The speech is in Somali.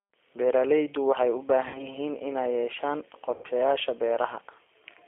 Beeraleydu waxay u baahan yihiin inay yeeshaan qorshayaasha beeraha.